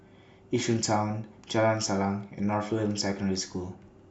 Yishun Town Jalan Salang and Northland Secondary School